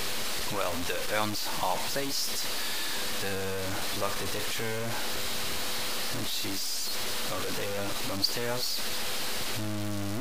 well the urns are placed the block detector which is over there downstairs mm -hmm.